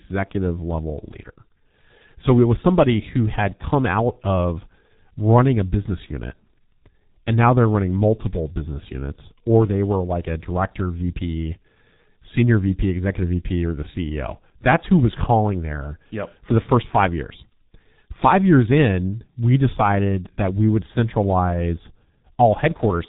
executive level leader. So it was somebody who had come out of running a business unit and now they're running multiple business units, or they were like a director, VP, senior VP, executive VP, or the CEO. That's who was calling there yep. for the first five years. Five years in, we decided that we would centralize all headquarters